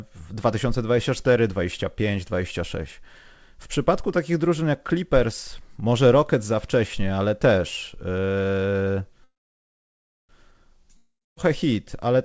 w 2024, 25, 26. W przypadku takich drużyn jak Clippers, może Rocket za wcześnie, ale też yy, trochę hit, ale